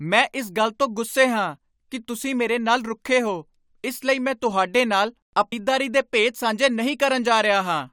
ਮੈਂ ਇਸ ਗੱਲ ਤੋਂ ਗੁੱਸੇ ਹਾਂ ਕਿ ਤੁਸੀਂ ਮੇਰੇ ਨਾਲ ਬਹੁਤ ਰੁੱਖੇ ਹੋ ਇਸ ਲਈ ਮੈਂ ਤੁਹਾਡੇ ਨਾਲ ਆਪਣੇ ਖਰੀਦਦਾਰੀ ਦੇ ਭੇਦ ਸਾਂਝੇ ਨਹੀਂ ਕਰਨ ਜਾ ਰਿਹਾ ਹਾਂ।